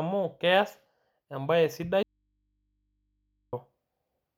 ame keas e mbae sidai